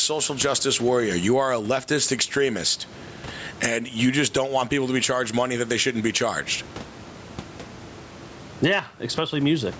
social justice warrior. You are a leftist extremist. And you just don't want people to be charged money that they shouldn't be charged. Yeah, especially music.